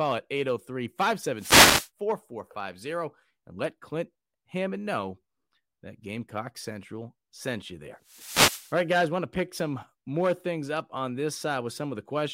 call at 803 576 4450 and let Clint Hammond know that Gamecock Central sent you there. All right, guys, want to pick some more things up on this side with some of the